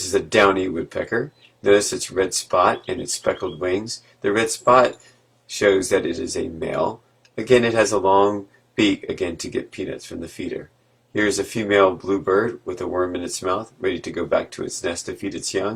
is a downy woodpecker. Notice its red spot and its speckled wings. The red spot shows that it is a male. Again, it has a long beak, again, to get peanuts from the feeder. Here is a female bluebird with a worm in its mouth, ready to go back to its nest to feed its young.